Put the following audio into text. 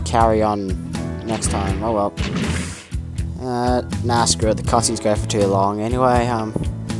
carry on next time. Oh well. Uh, nah, screw it. The cutscenes go for too long. Anyway, um,